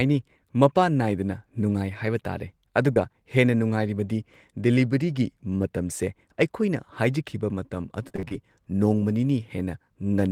ꯍꯥꯏꯅꯤ ꯃꯄꯥꯟ ꯅꯥꯏꯗꯅ ꯅꯨꯉꯥꯏ ꯍꯥꯏꯕ ꯇꯥꯔꯦ ꯑꯗꯨꯒ ꯍꯦꯟꯅ ꯅꯨꯉꯥꯏꯔꯤꯕꯗꯤ ꯗꯤꯂꯤꯚꯔꯤꯒꯤ ꯃꯇꯝꯁꯦ ꯑꯩꯈꯣꯏꯅ ꯍꯥꯏꯖꯈꯤꯕ ꯃꯇꯝ ꯑꯗꯨꯗꯒꯤ ꯅꯣꯡꯃ ꯅꯤꯅꯤ ꯍꯦꯟꯅ ꯉꯟꯅ